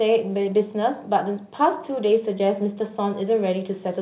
staid business but the past two days suggest Mister Son isn't ready to settle